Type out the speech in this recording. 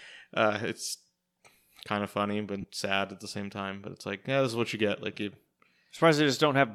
Uh, it's kind of funny but sad at the same time. But it's like, yeah, this is what you get. Like you, surprised they just don't have